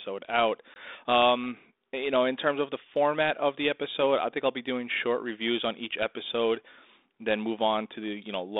out. Um, you know, in terms of the format of the episode, I think I'll be doing short reviews on each episode then move on to the you know